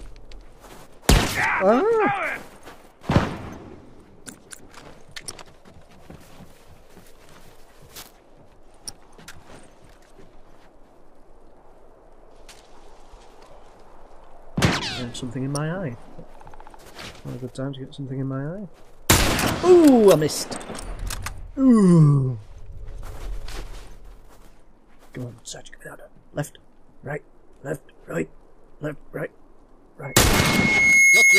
And something in my eye. Not a good time to get something in my eye. Ooh, I missed. Ooh. Come on, Sergeant, get out. Left, right, left, right, left, right, right. Gotcha!